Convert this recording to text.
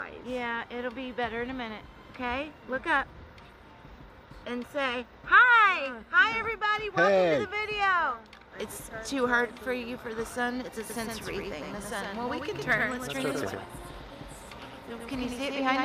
Yeah, it'll be better in a minute. Okay, look up and say, hi, hi everybody, welcome hey. to the video. It's too hard for you for the sun. It's a sensory thing, the sun. Well, we can turn. Let's That's turn this okay. way. Can you see it behind